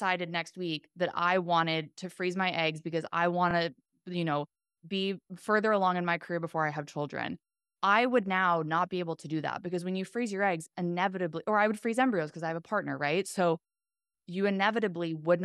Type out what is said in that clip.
decided next week that I wanted to freeze my eggs because I want to, you know, be further along in my career before I have children. I would now not be able to do that because when you freeze your eggs, inevitably, or I would freeze embryos because I have a partner, right? So you inevitably would